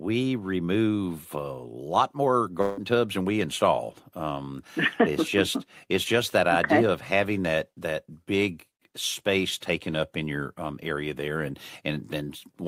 we remove a lot more garden tubs than we install. Um, it's just it's just that okay. idea of having that that big space taken up in your um, area there. And and then